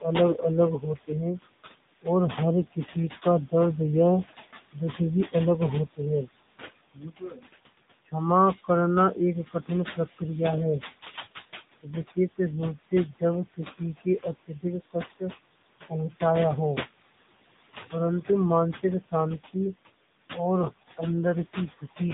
अलग अलग होते हैं और हर किसी का दर्द या दुख भी अलग होते हैं। शमा करना एक कठिन प्रक्रिया है रूप से जब किसी के अत्यधिक कष्ट पहुँचाया हो। परंतु मानसिक शांति और अंदर की खुशी